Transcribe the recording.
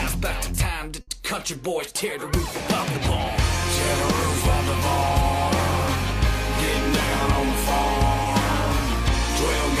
about time that the country boys tear the roof off the barn. Tear the roof off the barn. Get down on